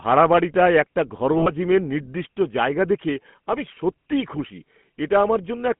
ভাড়া বাড়িটায় একটা ঘরোয়া জিমের নির্দিষ্ট জায়গা দেখে আমি সত্যিই খুশি, এটা আমার জন্য